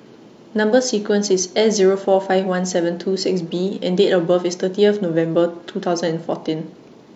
Number sequence IS S Zero four five one seven two six B and Date of birth IS thirty of November two thousand and fourteen